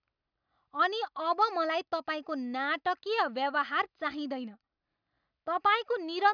अनि अब मलाई तपाईँको नाटकीय व्यवहार चाहिँदैन। तपाईँको